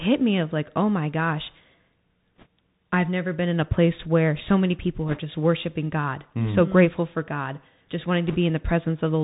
hit me of like, oh my gosh, I've never been in a place where so many people are just worshiping God, mm. so grateful for God, just wanting to be in the presence of the